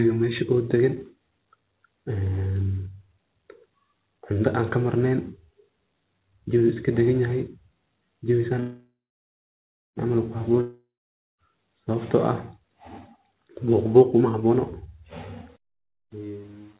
oo mesha oo degan oo cunta an ka marnayn. Jawiga wuu iska dagan yahay ,jawiga san camal uu ku habon ,sababto ah buuq buuq kumahabono ee waa adiga iyo saxibkadhi.